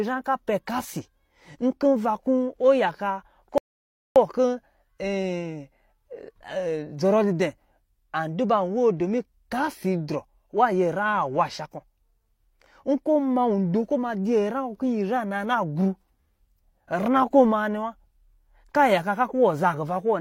nyinyra ka pɛ ka si, nkɔ̄ va kɔ̄ ɔ yaka kɔ̄ wɔ kɔ̄ zɔrɔ di dɛ, an duba woo dɔmin ka si drɔ nwā nyɛra wa a nwā sha kɔ̄. Nkɔ̄ ɔ ma wɔndo kɔ̄ ma di nyera kɔ̄ nyɛra naa na gru, kɔ̄ ɔ maanɛ wa, kaa yaka kɔ̄ wɔ zaa kuva kɔ̄ ɔ